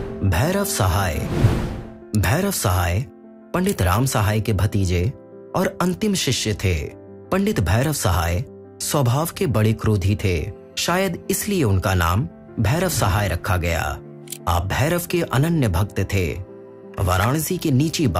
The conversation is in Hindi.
भैरव सहाय भैरव सहाय पंडित राम सहाय के भतीजे और अंतिम शिष्य थे पंडित भैरव सहाय स्वभाव के बड़े क्रोधी थे शायद इसलिए उनका नाम भैरव सहाय रखा गया आप भैरव के अनन्य भक्त थे वाराणसी के नीची